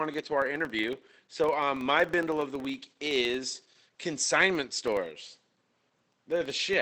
to get to our interview. So, um, my bindle of the week is consignment stores. They're the shit.